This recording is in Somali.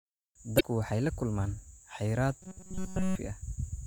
Dadku waxay la kulmaan xayiraad juqraafi ah.